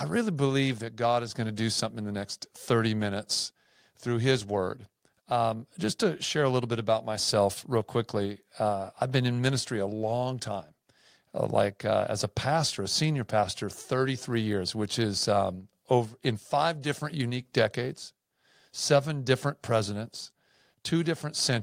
really believe that God is going to do something in the next 30 minutes through His Word. Um, just to share a little bit about myself, real quickly, uh, I've been in ministry a long time, uh, like uh, as a pastor, a senior pastor, 33 years, which is um, over in five different unique decades seven different presidents, two different